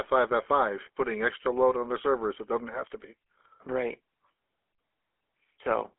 F5, F5 putting extra load on their servers. It doesn't have to be. Right. So,